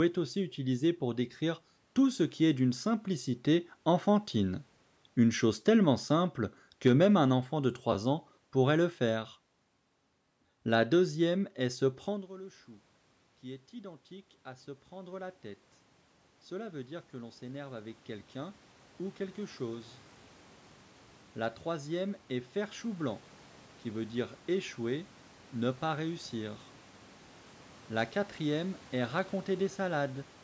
est aussi utilisée pour décrire tout ce qui est d'une simplicité enfantine. Une chose tellement simple que même un enfant de 3 ans pourrait le faire. La deuxième est se prendre le chou, qui est identique à se prendre la tête. Cela veut dire que l'on s'énerve avec quelqu'un ou quelque chose. La troisième est faire chou blanc, qui veut dire échouer, ne pas réussir. La quatrième est raconter des salades,